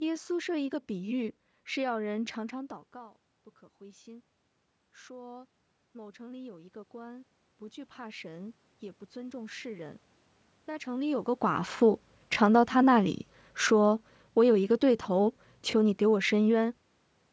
耶稣设一个比喻，是要人常常祷告，不可灰心。说某城里有一个官，不惧怕神，也不尊重世人。那城里有个寡妇，常到他那里，说：“我有一个对头，求你给我伸冤。”